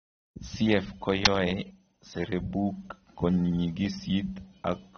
CF koyoe serebuuk konyikisit ako min biik